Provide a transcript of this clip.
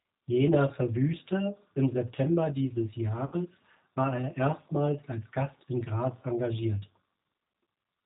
Jänner verbüßte, im September dieses Jahres war er erstmals als Gast in Graz engagiert.